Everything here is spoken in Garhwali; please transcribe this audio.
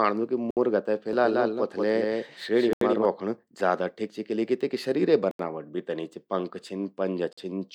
माणदूं कि मुर्गा ते फिलहाल प्वथले श्रीँ मां रौखणं ज्यादा ठिक चि किले कि तेकि शरीरे बनावट भी तनी चि। पंख छिन, पंजा छिन,